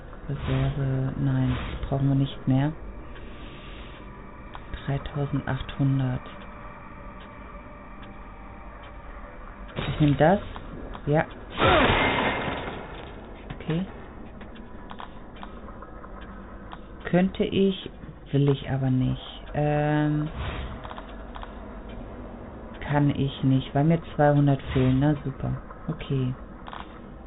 Reserve, nein, brauchen wir nicht mehr. 3800. Ich nehme das. Ja. Okay. Könnte ich, will ich aber nicht. Ähm, kann ich nicht, weil mir 200 fehlen. Na ne? super. Okay.